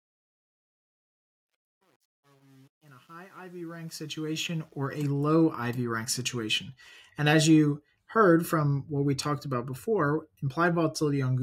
And then you can see we have the choice. Are we in a high IV rank situation or a low IV rank situation? And as you heard from what we talked about before, implied volatility on